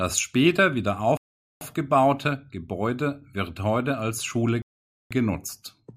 Das später wiederaufgebaute Gebäude wird heute als Schule genutzt.